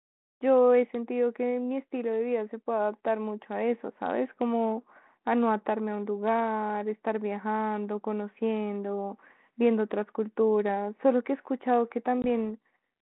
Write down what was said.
yo he sentido que mi estilo de vida se puede adaptar mucho a eso, ¿sabes? Como a no atarme a un lugar, estar viajando, conociendo, viendo otras culturas. Solo que he escuchado que también